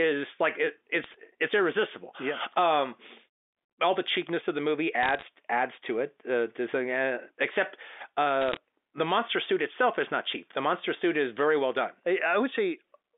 is like it, it's it's irresistible yeah um all the cheapness of the movie adds adds to it uh, to uh, except uh the monster suit itself is not cheap the monster suit is very well done i, I would say